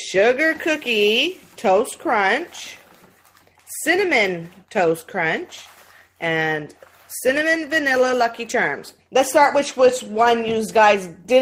Sugar Cookie Toast Crunch. Cinnamon Toast Crunch. And Cinnamon Vanilla Lucky Charms. Let's start with which one you guys didn't